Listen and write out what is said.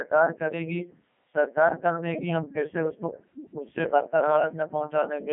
सरकार करेगी सरकार कर देगी हम फिर से उसको उससे बदतर हालत में पहुंचा देंगे